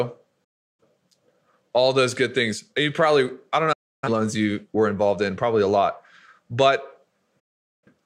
All those good things. You probably, I don't know loans you were involved in, probably a lot. But